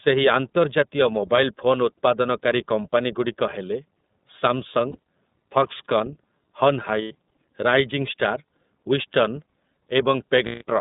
ସେହି ଆନ୍ତର୍ଜାତୀୟ mobile phone ଉତ୍ପାଦନକାରୀ କମ୍ପାନୀଗୁଡ଼ିକ ହେଲେ Samsung, Foxconn, Hon Hai, Rising Star, Wistron ଏବଂ ପେଗାଟ୍ରନ୍